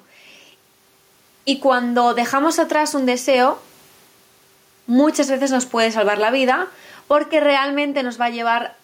Y cuando dejamos atrás un deseo, muchas veces nos puede salvar la vida, porque realmente nos va a llevar